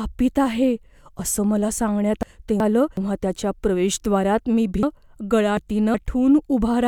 शापित आहे असं मला सांगण्यात आलं तेव्हा त्याच्या प्रवेशद्वारात मी भीतीनं गळाठून उभा